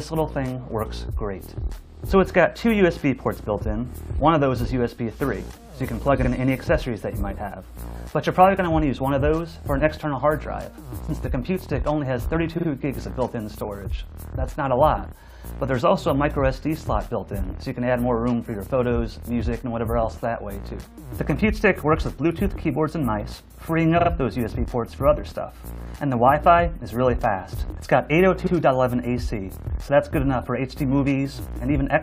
little thing works great. So it's got two USB ports built in. One of those is USB 3, so you can plug in any accessories that you might have. But you're probably going to want to use one of those for an external hard drive, since the compute stick only has 32 gigs of built-in storage. That's not a lot, but there's also a micro SD slot built in, so you can add more room for your photos, music, and whatever else that way too. The Compute Stick works with Bluetooth keyboards and mice, freeing up those USB ports for other stuff. And the Wi-Fi is really fast. It's got 802.11 AC, so that's good enough for HD movies and even